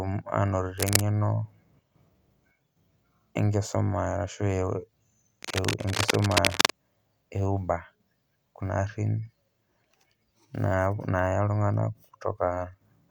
aanotito eng'eno enkisuma arashu eu enkisuma eu enkisuma e uber kuna arin naap naaya iltung'anak kutoka